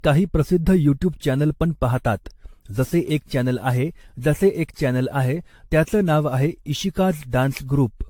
काही प्रसिद्ध YouTube channel पण पाहतात जसे एक चॅनल आहे जसे एक चॅनल आहे त्याचं नाव आहे इशिकाजडांसग्रुप